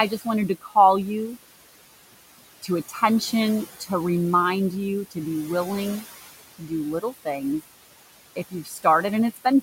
just wanted to call you to attention, to remind you to be willing to do little things. If you've started and it's been